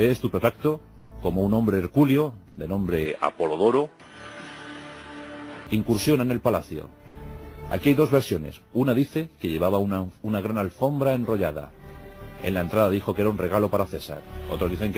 estupefacto como un hombre hercúleo, de nombre Apolodoro, incursiona en el palacio. Aquí hay dos versiones. Una dice que llevaba una, una gran alfombra enrollada. En la entrada dijo que era un regalo para César. Otros dicen que